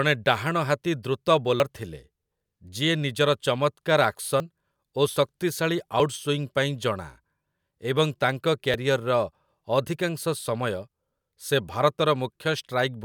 ଜଣେ ଡାହାଣହାତି ଦ୍ରୁତ ବୋଲର୍ ଥିଲେ, ଯିଏ ନିଜର ଚମତ୍କାର ଆକ୍ସନ୍ ଓ ଶକ୍ତିଶାଳୀ ଆଉଟ୍‌ସୁଇଙ୍ଗ ପାଇଁ ଜଣା, ଏବଂ ତାଙ୍କ କ୍ୟାରିୟର୍‌ର ଅଧିକାଂଶ ସମୟ ସେ ଭାରତର ମୁଖ୍ୟ ଷ୍ଟ୍ରାଇକ୍